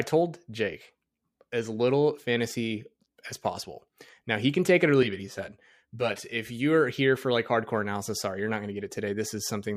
told Jake as little fantasy as possible. Now, he can take it or leave it, he said. But if you're here for like hardcore analysis, sorry, you're not going to get it today. This is something